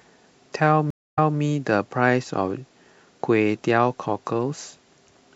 tell me the price of Kway Teow Cockles